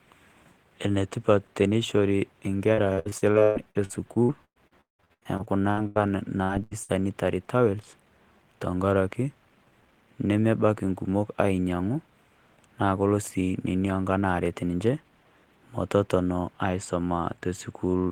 Enetipat teneisho inkera esilan e sukuul, kunaangan naaji sanitary towels tenkarake, nemebaiki inkumok ainyang'u naa kolo sii kunaangan aret ninche, metotono aisoma te sukuul